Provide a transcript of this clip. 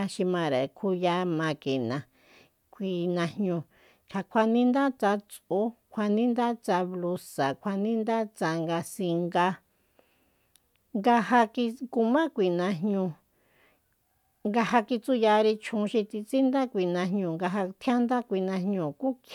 xi mare kjuya maquina kui najñúu ja kjua nindá tsa ts'ú ja kuanindá tsa blusa kjua ninda tsanga singa nga ja kumá kui najñúu nga ja kitsuyari kui chjun xi tjitsindá kui najñúu nga ja tjian dá kui najúu kú